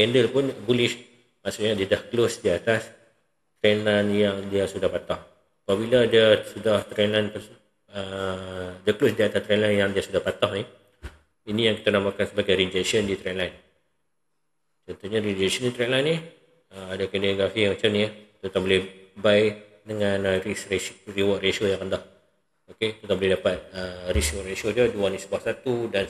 candle pun bullish maksudnya dia dah close di atas trendline yang dia sudah patah apabila dia sudah trendline uh, dia close di atas trendline yang dia sudah patah ni eh, ini yang kita namakan sebagai rejection di trend line. Contohnya rejection di trend line ni uh, ada kena grafik yang macam ni ya. Kita boleh buy dengan uh, risk ratio, reward ratio yang rendah. Okey, kita boleh dapat uh, risk ratio dia 2 ni sebuah 1 dan